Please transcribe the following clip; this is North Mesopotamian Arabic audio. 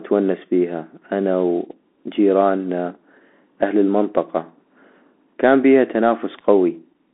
نتونس بيها ، أنا وجيرانا أهل المنطقة - كان بيها تنافس قوي